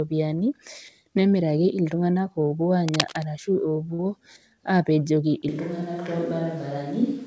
iropiani, nemiraki iltung'ana oopuo aanya arashu oopuo apejoki iltung'ana too ilbaribarani pee